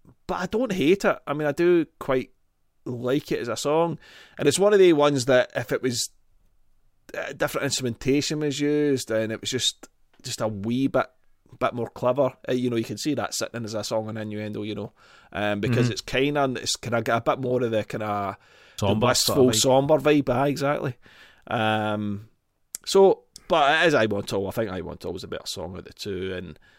but I don't hate it. I mean, I do quite like it as a song, and it's one of the ones that if it was uh, different instrumentation was used and it was just just a wee bit bit more clever. Uh, you know, you can see that sitting as a song and innuendo. You know, um, because mm-hmm. it's kind of it's kind of got a bit more of the kind of somber, wistful, sort of somber vibe. Ah, exactly. Um, so, but as I Want All. I think I Want All was a better song of the two, and